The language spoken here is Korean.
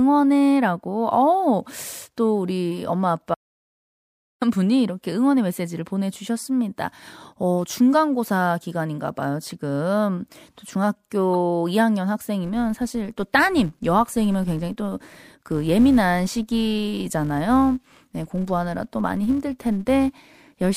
응원해. 라고, 어, 또 우리 엄마 아빠 한 분이 이렇게 응원의 메시지를 보내주셨습니다. 어, 중간고사 기간인가 봐요, 지금. 또 중학교 2학년 학생이면 사실 또 따님, 여학생이면 굉장히 또 그 예민한 시기잖아요. 네, 공부하느라 또 많이 힘들 텐데,